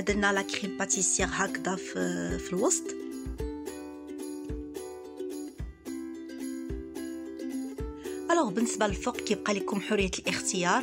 درنا لا كريم باتيسير هكذا في, في الوسط الوغ بالنسبه للفوق كيبقى لكم حريه الاختيار